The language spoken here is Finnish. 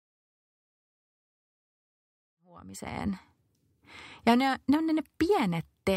tänään, ne vaikuttavat sun huomiseen. Ja ne, ne on ne, ne pienet